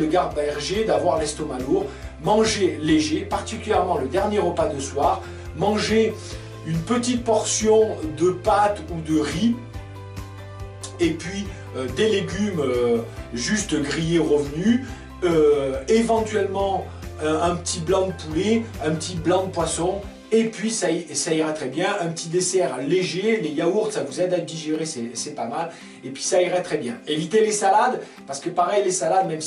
de RG, d'avoir l'estomac lourd, manger léger, particulièrement le dernier repas de soir, manger une petite portion de pâte ou de riz, et puis euh, des légumes juste grillés revenus, éventuellement un petit blanc de poulet, un petit blanc de poisson, et puis ça, ça, ira très bien, un petit dessert léger, les yaourts ça vous aide à digérer, c'est pas mal, et puis ça irait très bien. Évitez les salades, parce que pareil les salades, même si